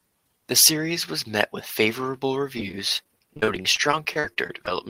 The series was met with favorable reviews, noting strong character development